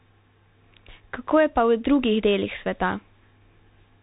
Kako je pa v drugih delih sveta?